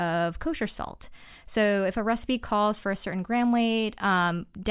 of kosher salt. So if a recipe calls for a certain gram weight, um,